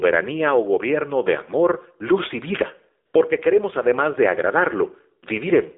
soberanía o gobierno de amor, luz y vida, porque queremos además de agradarlo, vivir en